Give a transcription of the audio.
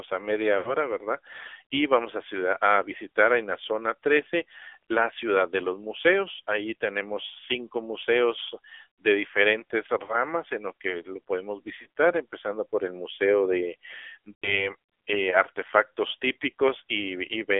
a media hora, ¿verdad? Y vamos a, ciudad, a visitar en la zona 13 la ciudad de los museos. Ahí tenemos cinco museos de diferentes ramas en los que lo podemos visitar, empezando por el Museo de, eh, artefactos típicos y, y